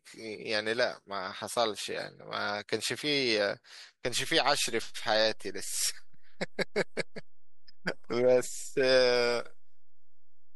يعني لا ما حصلش يعني ما كانش فيه آه، كانش فيه عشر في حياتي لسه بس آه،